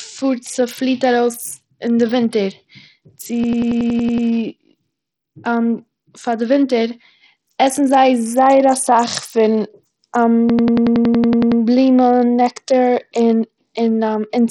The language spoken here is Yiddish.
ס'פארט, ספליט ארויס אין די ווינטער, צו... פאר די ווינטער עסן זיי זייער אסאך פון בלימען נעקטאר און און